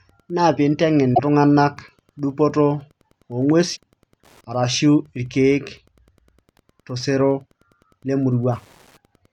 naa pee intengen iltunganak dupoto onguesi ashu irkeek tosero lemurua